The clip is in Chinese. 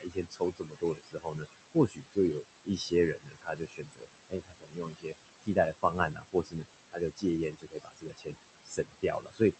一天抽这么多的时候呢，或许就有一些人呢，他就选择，哎，他可能用一些替代的方案啊，或是呢，他就戒烟就可以把这个钱省掉了。所以这